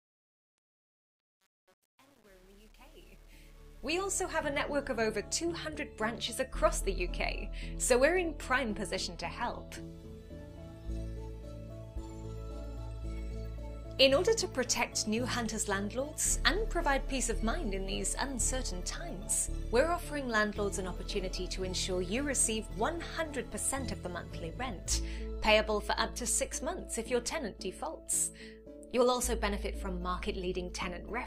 business allows us to help landlords anywhere in the UK. We also have a network of over 200 branches across the UK, so we're in prime position to help. In order to protect new hunters' landlords and provide peace of mind in these uncertain times, we're offering landlords an opportunity to ensure you receive 100% of the monthly rent, payable for up to six months if your tenant defaults. You'll also benefit from market leading tenant